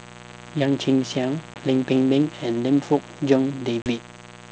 Yee Chia Hsing Lam Pin Min and Lim Fong Jock David